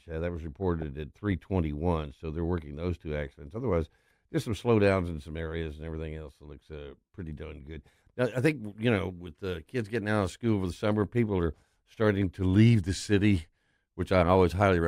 Uh, that was reported at 321. So they're working those two accidents. Otherwise, there's some slowdowns in some areas and everything else that looks uh, pretty darn good. Now, I think, you know, with the kids getting out of school for the summer, people are starting to leave the city, which I always highly